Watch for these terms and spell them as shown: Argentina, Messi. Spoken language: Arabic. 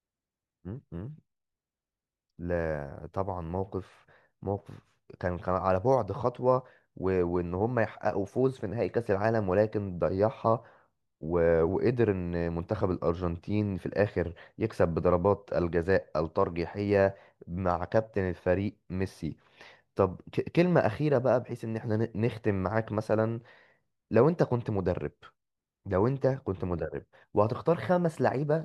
م- م. لا طبعا موقف موقف كان كان على بعد خطوة و... وان هم يحققوا فوز في نهائي كأس العالم ولكن ضيعها و... وقدر ان منتخب الارجنتين في الاخر يكسب بضربات الجزاء الترجيحية مع كابتن الفريق ميسي طب ك... كلمة أخيرة بقى بحيث إن احنا ن- نختم معاك مثلا لو انت كنت مدرب لو انت كنت مدرب وهتختار خمس لعيبه